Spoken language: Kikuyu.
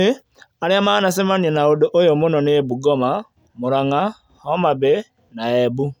, arĩa manacemania na ũndũ ũyũ mũno nĩ Bungoma, Murang’a , Homa bay na Embu